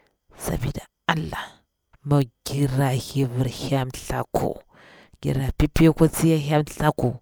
sabida allah mi girra thlivir hyel thaku, gira pipi ekwa tsai hyelthaku,